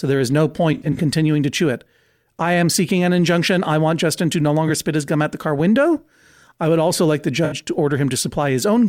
there is no point in continuing to chew it. I am seeking an injunction. I want Justin to no longer spit his gum at the car window. I would also like the judge to order him to supply his own